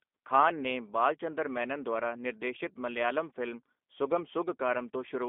ਖਾਨ ਨੇ ਬਾਲਚੰਦਰ ਮੈਨਨ ਦੁਆਰਾ ਨਿਰਦੇਸ਼ਿਤ ਮਲਿਆਲਮ ਫ਼ਿਲਮ ਸੁਗਮ ਸੁਘਕਾਰਮ ਤੋਂ